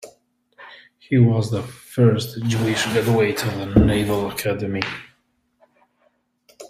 He was the first Jewish graduate of the Naval Academy.